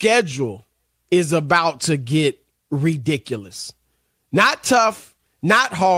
schedule is about to get ridiculous. Not tough, not